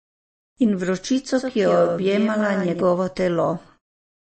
In vročico, ki je objemala njegovo telo.